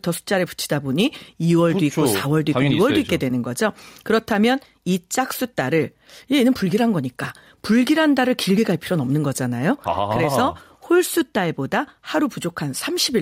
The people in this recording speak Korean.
숫자를 붙이다 보니 2월도 그렇죠. 있고 4월도 있고 6월도 있게 되는 거죠. 그렇다면 이짝수 딸을 얘는 불길한 거니까 불길한 달을 길게 갈 필요는 없는 거잖아요. 아. 그래서 홀수 딸보다 하루 부족한 30일로